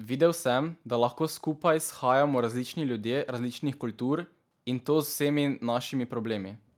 Videl sem, da lahko skupaj shajamo različni ljudje različnih kultur, in to z vsemi našimi problemi.